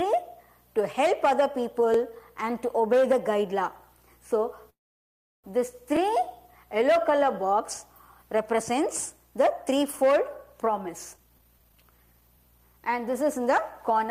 to help other people and to obey the guide law. So, this three yellow color box represents the threefold promise. And this is in the corner,